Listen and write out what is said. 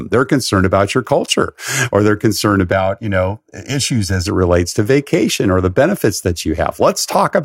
They're concerned about your culture or they're concerned about, you know, issues as it relates to vacation or the benefits that you have. Let's talk